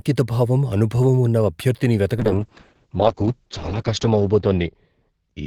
అంకితభావం, అనుభవం ఉన్న అభ్యర్థిని వెతకడం మాకు చాలా కష్టం అవబోతోంది.